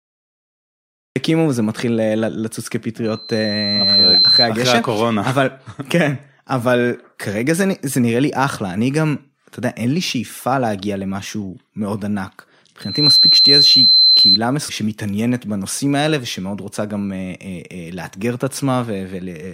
והקימו, וזה מתחיל לצוץ כפטריות אה, אחרי, אחרי הגשם. אחרי הקורונה. אבל, כן, אבל כרגע זה, זה נראה לי אחלה. אני גם, אתה יודע, אין לי שאיפה להגיע למשהו מאוד ענק. מבחינתי מספיק שתהיה איזושהי קהילה מסוימת שמתעניינת בנושאים האלה ושמאוד רוצה גם אה, אה, לאתגר את עצמה